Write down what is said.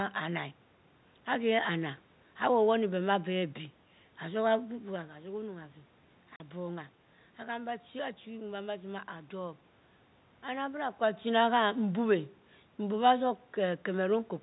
anah ageh anah ewoni beh ma bui ebi atima onun ageh abongha aham bah achewe achewu mma bah atima adub ana bara kwa cheana mbob mbob atokk cameron cocoa